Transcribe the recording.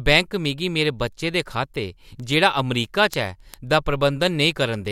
bank मिगी मेरे बच्चे दे खाते, जेह्ड़ा अमरीका च ऐ, दा प्रबंधन नेईं करन